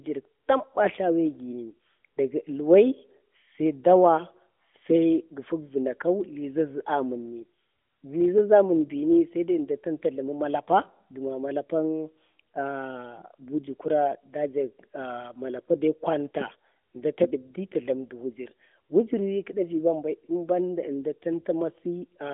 wujuru tamba tlawe gini, daga əlwe sai dawa, sai gəfə vənakau gizaza amənni, giza amənni bai sai dai əmda tajlami malapa, gəna malapan buji kura dajak malapa dai kwanta zmda ta dəbdi ta jlamudu wujir. wujur yi kəda fi bam bai ənda banda ənda tan ta masi